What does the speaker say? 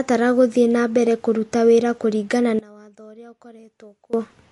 gũthiĩ na mbere kũruta wĩra kũringana na watho ũrĩa ũkoretwo kuo.